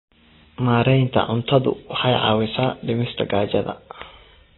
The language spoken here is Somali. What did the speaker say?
Maareynta cuntadu waxay caawisaa dhimista gaajada.